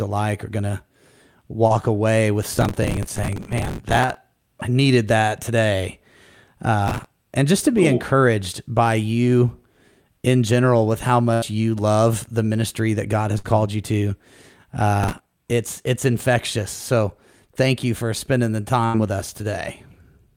alike are going to walk away with something and saying, "Man, that." I needed that today. Uh, and just to be encouraged by you in general with how much you love the ministry that God has called you to. Uh, it's it's infectious. So thank you for spending the time with us today.